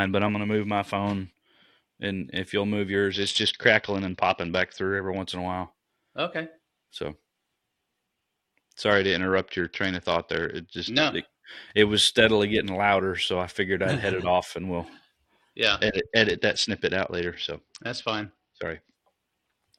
but I'm going to move my phone, and if you'll move yours, it's just crackling and popping back through every once in a while. Okay. So, sorry to interrupt your train of thought there. It just no. It, it was steadily getting louder, so I figured I'd head it off, and we'll yeah edit, edit that snippet out later. So that's fine. Sorry.